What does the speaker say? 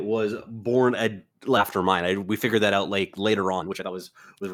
was born a like after mine. I, we figured that out like later on, which I thought was was